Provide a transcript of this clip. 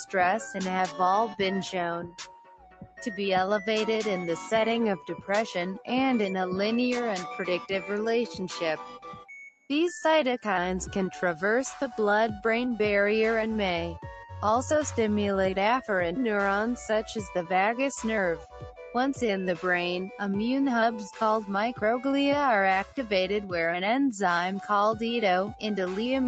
distress and have all been shown to be elevated in the setting of depression, and in a linear and predictive relationship. These cytokines can traverse the blood-brain barrier and may also stimulate afferent neurons such as the vagus nerve. Once in the brain, immune hubs called microglia are activated where an enzyme called IDO, indoleamine